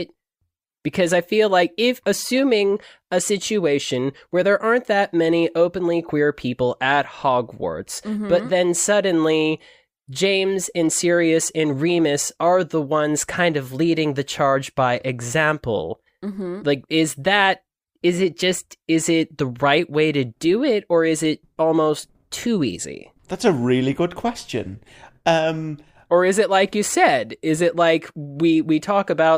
Because I feel like if assuming a situation where there aren't that many openly queer people at Hogwarts, mm-hmm. but then suddenly James and Sirius and Remus are the ones kind of leading the charge by example. Mm-hmm. Like, is that is it just is it the right way to do it or is it almost too easy? That's a really good question. Um or is it like you said is it like we we talk about